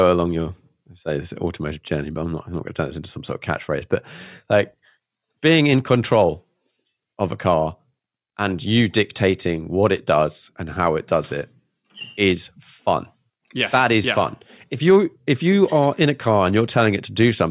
along your say this automotive journey, but I'm not, I'm not going to turn this into some sort of catchphrase. But like being in control of a car and you dictating what it does and how it does it is fun. Yes, that is yeah. fun. If you if you are in a car and you're telling it to do